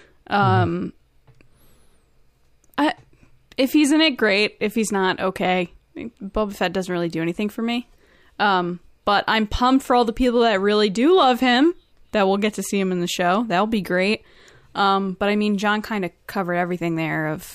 Um, I, if he's in it, great. If he's not, okay. Boba Fett doesn't really do anything for me. Um, but I'm pumped for all the people that really do love him that will get to see him in the show. That'll be great. Um, but I mean, John kind of covered everything there of